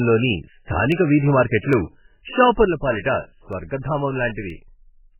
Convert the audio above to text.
నగరంలోని స్థానిక వీధి మార్కెట్లు షాపర్ల పాలిట స్వర్గధామం లాంటివి.